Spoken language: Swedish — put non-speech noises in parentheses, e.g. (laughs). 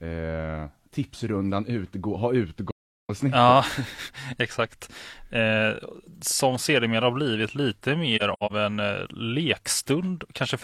eh, tipsrundan utgå, har utgått avsnittet. Ja, (laughs) exakt. Eh, som sedermera har blivit lite mer av en eh, lekstund, kanske